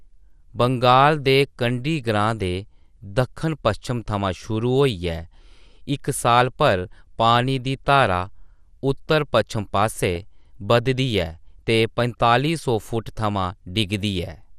बंगाल दे कंडी ग्रां दे दक्खन-पच्छम थमां शुरू होइयै इक साल भर पानी दी धारा उत्तर-पच्छम पासै बधदी ऐ ते पंताली सौ फुट्ट थमां डिगदी ऐ।